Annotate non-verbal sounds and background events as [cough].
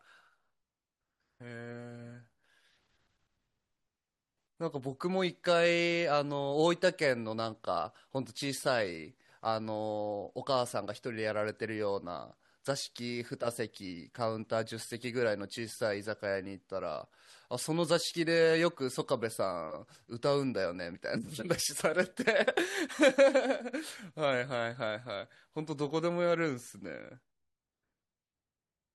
へえ。なんか僕も一回、あの、大分県のなんか、ほんと小さい、あの、お母さんが一人でやられてるような、座敷2席、カウンター10席ぐらいの小さい居酒屋に行ったら、あ、その座敷でよく曽我部さん歌うんだよね、みたいな話されて [laughs] はいはいはいはい。ほんとどこでもやるんすね。